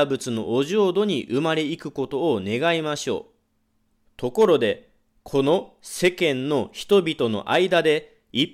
仏のお浄土に生まれ行くことを願いましょう。ところで、この世間の人々の間で一